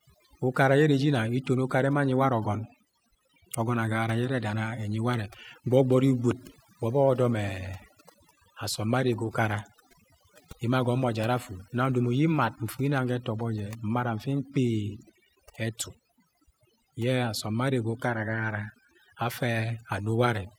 ukare yẹ ene jẹ ginang etoni ukara yẹ emo anyi ware ọgọn ọgọn agagara yẹ erẹ edana enyi ware Gbọgbọri, gwud wa ọbok ọdọm asọm bẹ arre ga ukara emo agomo jẹ ara afu. Nam domo yẹ, nmara nfu ginang ga ẹtc̣ogbọ jẹ, nmara nfi nkpi ẹtu ye asọm yẹ arre ga ukara afie ano ware